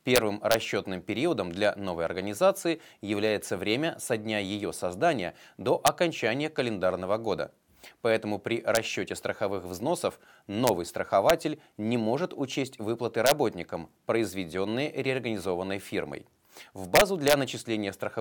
Первым расчетным периодом для новой организации является время со дня ее создания до окончания календарного года. Поэтому при расчете страховых взносов новый страхователь не может учесть выплаты работникам, произведенные реорганизованной фирмой. В базу для начисления страховых